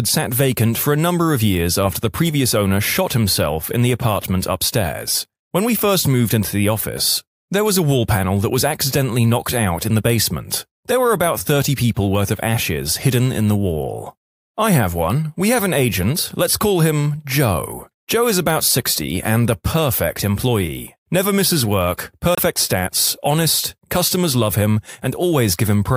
had sat vacant for a number of years after the previous owner shot himself in the apartment upstairs. When we first moved into the office, there was a wall panel that was accidentally knocked out in the basement. There were about 30 people worth of ashes hidden in the wall. I have one. We have an agent. Let's call him Joe. Joe is about 60 and the perfect employee. Never misses work, perfect stats, honest, customers love him, and always give him